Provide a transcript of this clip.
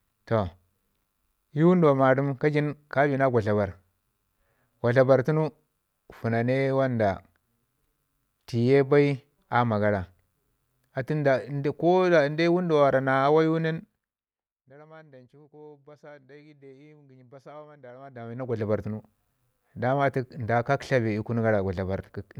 toh i wunduwa marəm ka jin ka bi na kwatlagwarr, kwatlagwar tunu fəna ne wanda ti ye bai ama gora. Atun da ko da wunduwa mi na nin da ramma ko dancu basa ko dagai deu ii gəni basa auu dagai nda ramma da mi na kwatlagwarr tunu. Daman atu nda kaktlabee i kunu gara